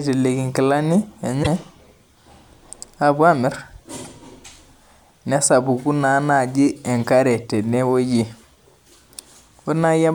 aiteleki nkilanibenye apuo amir nesapuku enkare tenewueji ore nai